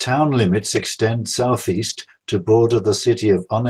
town limits extend southeast to border the city of